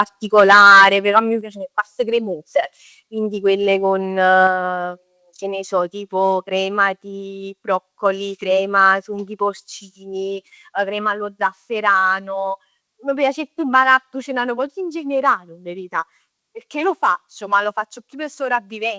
particolare, però a me m' piaceno 'e paste cremose. Quindi quelle con, che ne so, tipo crema di broccoli, crema ai funghi porcini, crema allo zafferano. M' piace imparà a cucinà nu poc in generale 'a verità. Perchè io lo faccio, ma lo faccio più per sopravvivenza